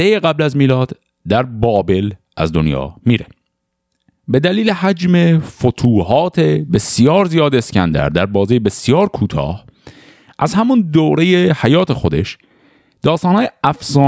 قبل از میلاد در بابل از دنیا میره به دلیل حجم فتوحات بسیار زیاد اسکندر در بازه بسیار کوتاه از همون دوره حیات خودش داستانهای افسانه‌ای